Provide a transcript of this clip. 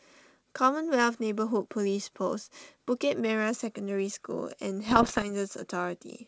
Commonwealth Neighbourhood Police Post Bukit Merah Secondary School and Health Sciences Authority